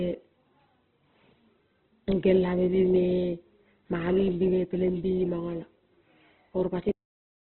egelabe me, mal oimbme peleng be mongolo, oro pati peleng